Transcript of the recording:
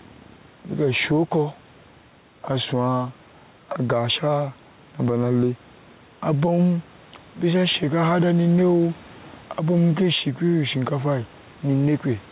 beka soukoi asoha gasa na bana ale abom beka sa shika sada nine u abom ke shikpihɛ sjinfa nineukpi